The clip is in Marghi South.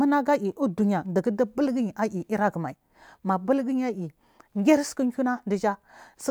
muna gual uduya ndugu bul gury iraga mai ma bul guy aiy ngir suku kiwna nduja